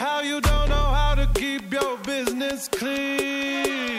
how you don't know how to keep your business clean.